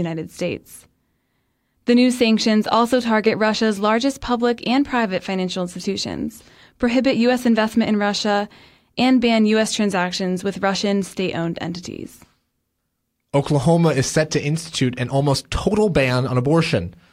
United States. The new sanctions also target Russia's largest public and private financial institutions, prohibit U.S. investment in Russia, and ban U.S. transactions with Russian state owned entities. Oklahoma is set to institute an almost total ban on abortion.